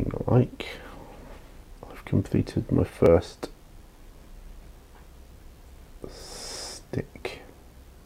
like I've completed my first stick.